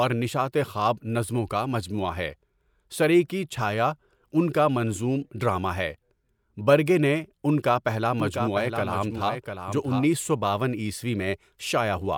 اور نشاطِ خواب نظموں کا مجموعہ ہے سٔر کی چھایا ان کا منظوم ڈراما ہے برگِ نَے ان کا پہلا مجموعہ کلام تھا جو انیس سو باون عیسوی میں شائع ہوا.